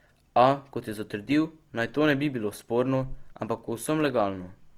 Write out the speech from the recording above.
A, kot je zatrdil, naj to ne bi bilo sporno, ampak povsem legalno.